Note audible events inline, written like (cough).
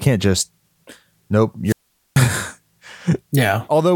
can't just nope, (laughs) yeah. Although